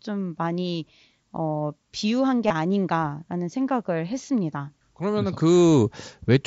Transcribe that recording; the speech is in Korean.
좀 많이 어, 비유한 게 아닌가라는 생각을 했습니다. 그러면은 그